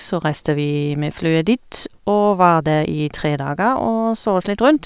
Så reiste vi med flyet dit og var der i tre dager og så oss litt rundt.